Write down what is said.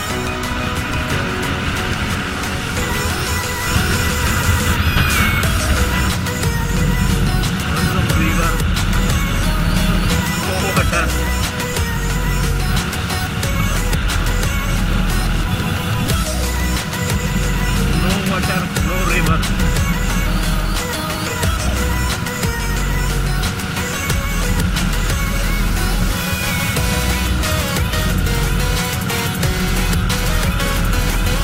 Huh.